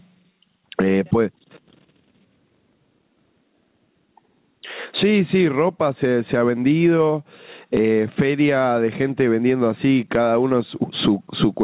Eh, pues, sí, sí, ropa se, se ha vendido, eh, feria de gente vendiendo así, cada uno su, su, su